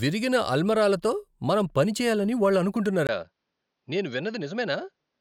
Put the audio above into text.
విరిగిన అల్మారాలతో మనం పని చేయాలని వాళ్ళు అనుకుంటున్నారా! నేను విన్నది నిజమేనా?